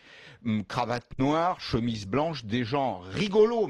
hum, cravate noire, chemise blanche, des gens rigolos.